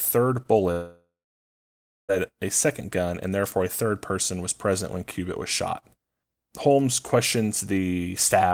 third bullet, that a second gun and therefore a third person was present when Cubitt was shot. Holmes questions the staff